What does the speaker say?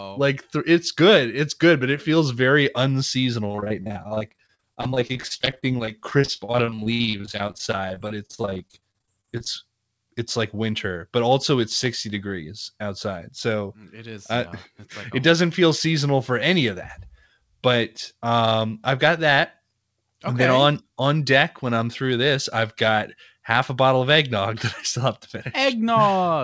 like th- it's good. It's good, but it feels very unseasonal right now. Like I'm like expecting like crisp autumn leaves outside, but it's like it's it's like winter, but also it's 60 degrees outside. So mm, it is uh, yeah. like, it doesn't feel seasonal for any of that. But um I've got that. Okay. And then on on deck when I'm through this, I've got half a bottle of eggnog that I still have to finish. Eggnog.